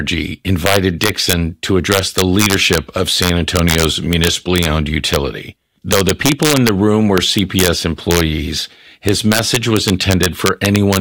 Energy invited Dickson to address the leadership of San Antonio's municipally owned utility. Though the people in the room were CPS employees, his message was intended for anyone